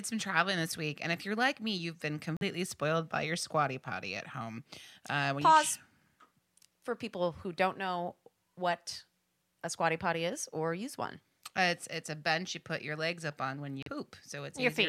some traveling this week, and if you're like me, you've been completely spoiled by your squatty potty at home. Uh, Pause sh- for people who don't know what a squatty potty is or use one. Uh, it's it's a bench you put your legs up on when you poop, so it's your easier